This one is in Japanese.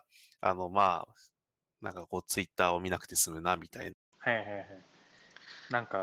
あの、まあ、なんかこう、ツイッターを見なくて済むな、みたいな。はいはいはい。なん